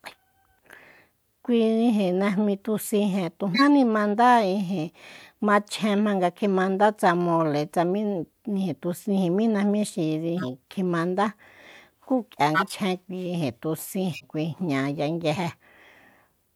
kui ijin najmi tusijen tujmáni mandá ijin machjen jmanga kjimanda tsa mole tsa mi ijin tusi tsa mi najmi xi ijin kjimanda kú k’ia chjen kui ijin tusijen kui jñaya nguieje.